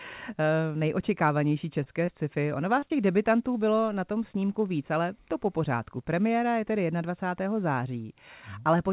eh, nejočekávanější české sci-fi. Ono vás těch debitantů bylo na tom snímku víc, ale to po pořádku. Premiéra je tedy 21. září. Ale